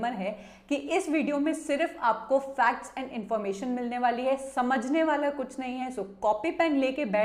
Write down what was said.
है कि इस वीडियो में सिर्फ आपको फैक्ट्स एंड इन्फॉर्मेशन मिलने वाली है समझने वाला कुछ नहीं है सो कॉपी पेन लेके